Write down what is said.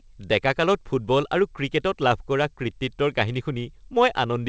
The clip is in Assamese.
ডেকাকালত ফুটবল আৰু ক্ৰিকেটত লাভ কৰা কৃতিত্বৰ কাহিনী শুনি মই আনন্দিত